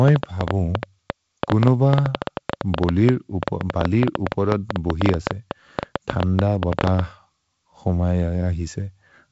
मए भबु कुनुब बलिर् उपरद् बोहि असे, थन्द बत ḥओमै अहिसे,